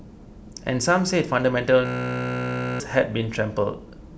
and some said fundamental had been trampled